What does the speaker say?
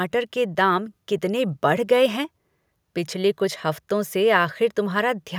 टमाटर के दाम कितने बढ़ गए हैं? पिछले कुछ हफ्तों से आख़िर तुम्हारा